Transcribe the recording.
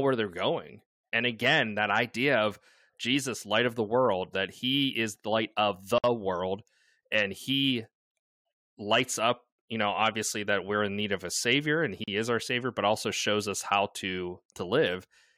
where they're going. And again, that idea of Jesus, light of the world, that he is the light of the world and he lights up you know obviously that we're in need of a savior and he is our savior but also shows us how to to live